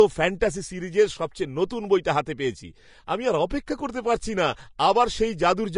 Fantasy সিরিজের সবচেয়ে নতুন বইটা হাতে পেয়েছি। আমি আর অপেক্ষা করতে পারছি না আবার সেই যাদুর